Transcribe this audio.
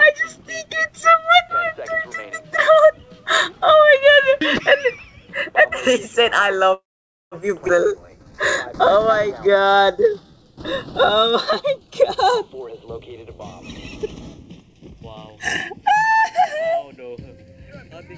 I just TK'd someone with down. Oh my god. and, and they said, I love you, Pixel. Oh my god. Oh my god. Four has located a bomb. Wow. até Ela